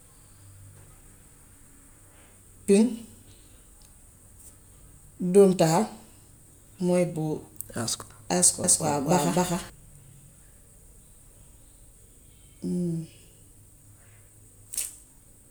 pëy, dóom-taal, nawet bu rasko, rasko waaw baxa.